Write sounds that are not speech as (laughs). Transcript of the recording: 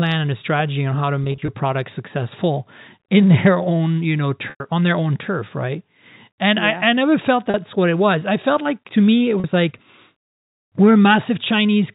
plan and a strategy on how to make your product successful in (laughs) their own you know turf on their own turf right and yeah. I, I never felt that's what it was i felt like to me it was like we're a massive chinese